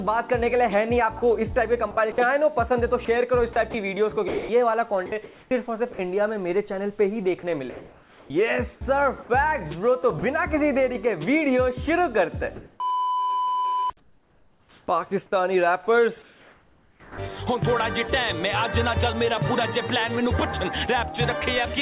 बात करने के लिए है नहीं आपको इस टाइप के कंपाइलेशन आए नो पसंद है तो शेयर करो इस टाइप की वीडियोस को क्योंकि ये वाला कॉन्टेंट सिर्फ और सिर्फ इंडिया में मेरे चैनल पर ही देखने मिलेगा ये सर फैक्ट ब्रो तो बिना किसी देरी के वीडियो शुरू करते पाकिस्तानी रैपर्स ਹੁਣ ਥੋੜਾ ਜਿਹਾ ਟਾਈਮ ਮੈਂ ਅੱਜ ਨਾ ਚੱਲ ਮੇਰਾ ਪੂਰਾ ਜੇ ਪਲਾਨ ਮੈਨੂੰ ਪੁੱਛਣ ਰੈਪ ਚ ਰੱਖੇ ਆ ਕੀ